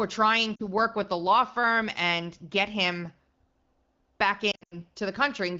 trying to work with the law firm and get him back in to the country and